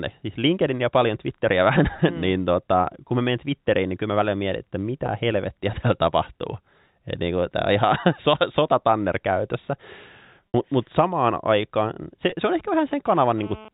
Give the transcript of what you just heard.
anteeksi, siis LinkedIn ja paljon Twitteriä vähän, mm. niin tota, kun mä menen Twitteriin, niin kyllä mä välillä mietin, että mitä helvettiä täällä tapahtuu. Et niin kuin, tää on ihan so, sotatanner käytössä. Mutta mut samaan aikaan, se, se, on ehkä vähän sen kanavan niin kuin,